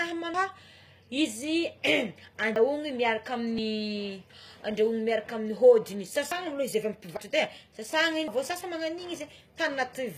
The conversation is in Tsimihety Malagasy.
maloho izy andrahoina miaraka amigny andrahoina miaraka amigny hôdigny sasana aloha izy le avy amigny mpivarotra edé sasana refa voasasa magnagno igny izy ata anaty